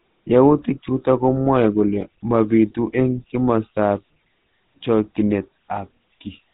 Yautik chutok komwae kole mabitu eng kimosta ab chokyinet ab ki.